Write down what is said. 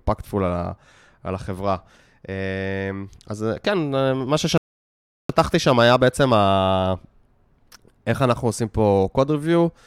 אימפקטפול על, ה, על החברה. אז כן, מה ששטחתי שם היה בעצם איך אנחנו עושים פה קוד ריוויו.